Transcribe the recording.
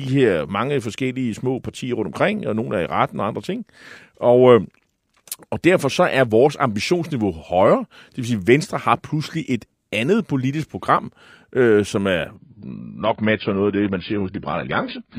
her mange forskellige små partier rundt omkring, og nogle er i retten og andre ting. Og, øh, og derfor så er vores ambitionsniveau højere. Det vil sige, at Venstre har pludselig et andet politisk program, øh, som er nok matcher noget af det, man ser hos Liberal Alliance